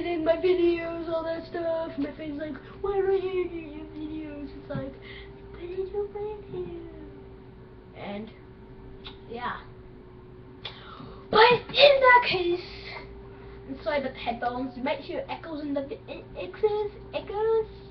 editing my videos, all that stuff. My friend's like, why are you editing your videos? It's like, what did you plan And, yeah. But in that case, sorry about the headphones. Make sure it echoes in the echoes echoes.